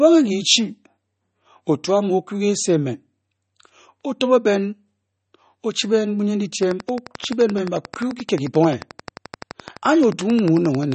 ebong nkyi nkyi kyi-chi ote amu o-ku a ke kyise emen o-to be ben o-chi ben bwnyin dyityem o-chi ben ba-kyu kyikit kyibonge. Anyi otu mu mu kanong ene